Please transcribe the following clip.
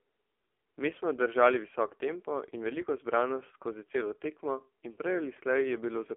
Mi smo držali visok tempo in veliko zbranost skozi celo tekmo in prej ali slej je bilo za